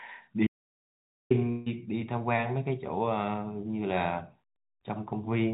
đi trekking đi đi tham quan mấy cái chỗ ờ, như là trong công viên